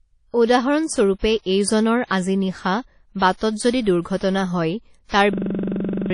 উদাহৰণস্বৰূপে এইজনৰ আজি নিশা বাটত যদি দুৰ্ঘটনা হয় তাৰ